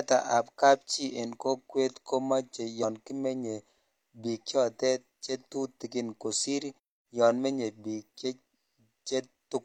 kapchii en kokwet komoche yoon kimenye biik chotet chetutukin kosir yoon menye biik chetukul,